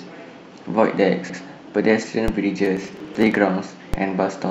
void decks pedestrian bridges playgrounds and bus